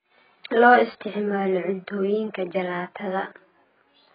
Loo isticmaalo cuntooyinka jalaatada.